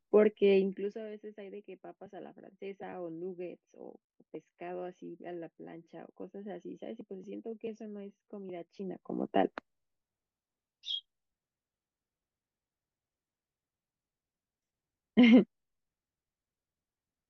porque incluso a veces hay de que papas a la francesa o nuggets o pescado así a la plancha o cosas así, ¿sabes? Y pues siento que eso no es comida china como tal.